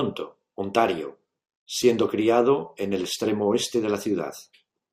Toronto, Ontario, siendo criado en el extremo oeste de la ciudad.